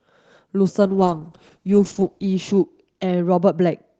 Lucien Wang Yu Foo Yee Shoon and Robert Black